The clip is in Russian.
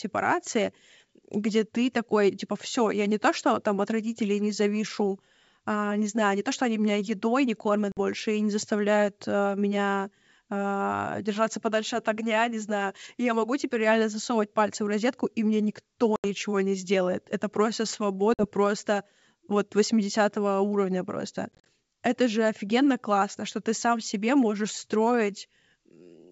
сепарации, где ты такой, типа, все, я не то, что там от родителей не завишу, а, не знаю, не то, что они меня едой не кормят больше и не заставляют э, меня а, держаться подальше от огня, не знаю. И я могу теперь реально засовывать пальцы в розетку, и мне никто ничего не сделает. Это просто свобода, просто вот 80 уровня просто. Это же офигенно классно, что ты сам себе можешь строить